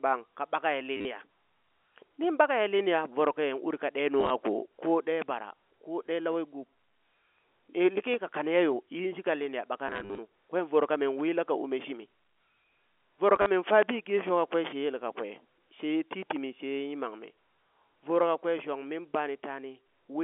ɓaŋ ka ɓakaya linya, nin ɓakaya linya voro kayan uri ka ɗe nungwa ko, ko ɗe bara ko ɗe lawe guub, e liki ka kane yayo, yin shika linya ɓakana nunu, kwen voro ka min wi laka ume shimi, voro kamin fabi geye shoo kakwe she yel kakwe, sheye titimi, she ye yimamammi, voro kakwe shong min bani tani, wi